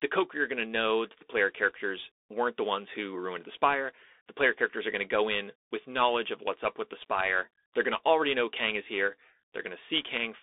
The Kokri are going to know that the player characters weren't the ones who ruined the Spire. The player characters are going to go in with knowledge of what's up with the Spire. They're going to already know Kang is here. They're going to see Kang